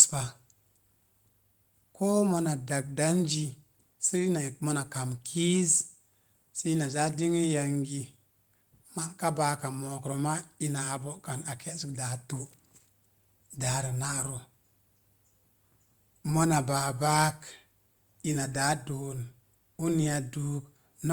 pa. Koo mona dagdanzi sə ina yəp mona kam kiiz sə ina za dingə yangi, ma'ka baaka mookrə maa ina a bo̱'kan a ke̱'sək daa tul daa rə na'ro. Mona baa baak, ina daa doon uni a duuk.